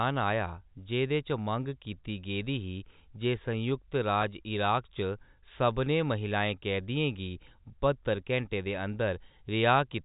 आया जेह्‌‌‌दे च मंग कीती गेदी ही जे संयुक्त राज इराक़ च सभनें महिला कैदियें गी ब्हत्तर घैंटें दे अंदर रिहाऽ